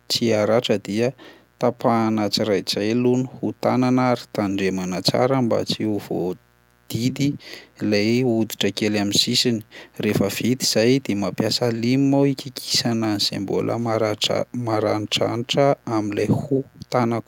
tsy haratra dia tapahana tsiraidray aloha ny hohon-tanana ary tandremana tsara mba tsy ho voadidy ilay hoditra kely amin'ny sisiny, rehefa vita zay de mampiasa lime aho ikikisana an'zay mbola maratra- maranidranitra amin'ilay hoho tanako.